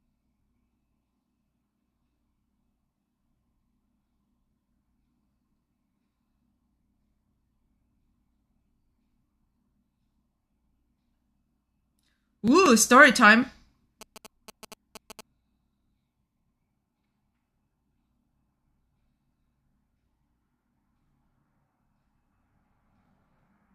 Ooh, story time.